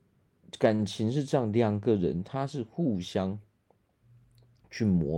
感情是这样，两个人他是互相去磨